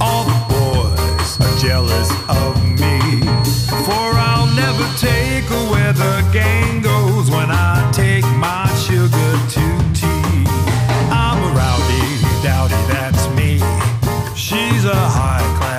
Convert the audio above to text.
all the boys are jealous of me. For I'll never take where the gang goes when I take my sugar to tea. I'm a rowdy, dowdy, that's me. She's a hot